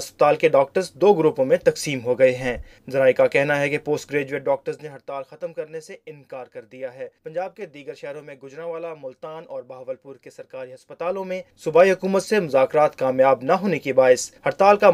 अस्पताल के डॉक्टर्स दो ग्रुपों में तकसीम हो गए हैं जराय का कहना है की पोस्ट ग्रेजुएट डॉक्टर्स ने हड़ताल खत्म करने से इनकार कर दिया है पंजाब के दीगर शहरों में गुजरावाला मुल्तान और बहावलपुर के सरकारी अस्पतालों में सूबाई हुकूमत से मुजाकर कामयाब न होने के बायस हड़ताल का